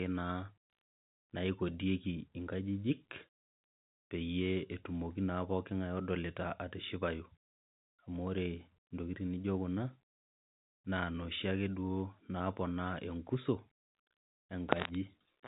naa naikodieki inkajijik, peyie etumoki naake pooking'ai odolita inaaji atishipayu. Amu ore intokitin naijo kuna, naa inooshi naake napoonaa enkuso, enkaji.